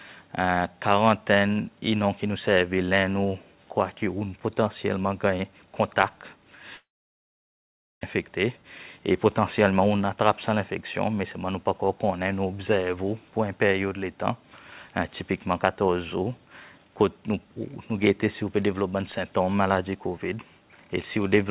Euh, quarantaine, non qui nous servent. l'un nous croit qu'ils ont potentiellement gagné contact infecté. Et potentiellement, on attrape sans infection, mais c'est nous pas qu'on est, nous observons pour une période de temps, hein, typiquement 14 jours, quand nous, nous guettons si on peut développer un symptôme, maladie COVID. Et si on développe